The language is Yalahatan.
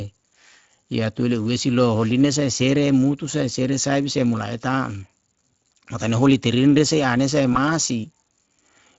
yatue yo lesi loine seremutu seresa bisa meletan, seremutu sa mulaitan, matanaholi terinde anesa yamasi